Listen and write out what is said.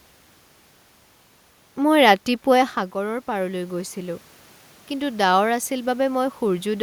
মই ৰাতিপুৱাই সাগৰৰ পাৰলৈ গৈছিলো, কিন্তু ডাৱৰ আছিল বাবে মই সূৰ্যোদয়